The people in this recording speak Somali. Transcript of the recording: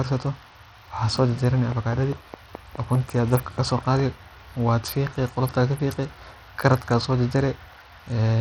so jar jarani nyanyadhi ukunti aya dab kaso qadhi qolofta aya kafiqi